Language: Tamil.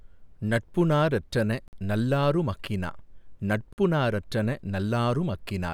நட்புநா ரற்றன நல்லாரு மஃகினா நட்பு நார் அற்றன நல்லாரும் அஃகினார்